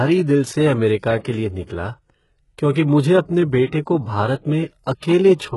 भारी दिल से अमेरिका के लिए निकला क्योंकि मुझे अपने बेटे को भारत में अकेले छोड़